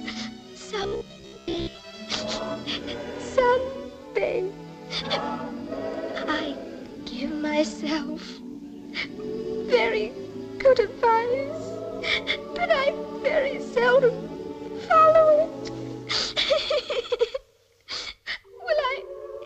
someday. Something I give myself very good advice, but I very seldom follow it. Will I